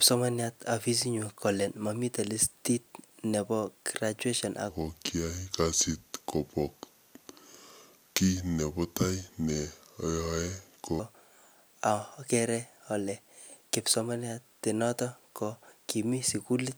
kipsomaniat afisit nyu kole mamite listit nebo graduation ako kiyae kasit kobok. Kiy nebo tai ne ayae ko agere ale kipsomaniat ne notok ko kimi sikulit